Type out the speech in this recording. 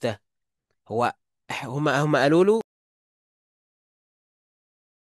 ده هو هما هما قالوا له